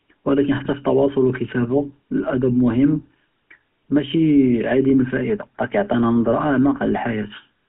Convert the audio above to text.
וּלָקִין חַתّى פִתְתוַאסוּל וְאֶלְכִּתַּאבָּה אֶלְאַדַבּ מֻהִימּ מַאשִי עֲדִים אֶלְפַאאִידָה רַאה כּיַעְטִינَا נَظْرַה אַעְמَق עַלَى אֶלְחַיַاة.